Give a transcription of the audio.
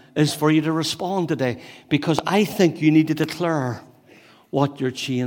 is for you to respond today because I think you need to declare what your chains